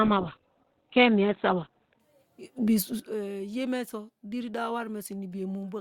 sawamaba, ke mie sawa diri dawa wari me so ini i̠biye mu